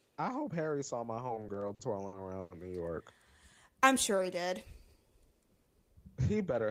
I hope Harry saw my homegirl twirling around New York. I'm sure he did. He better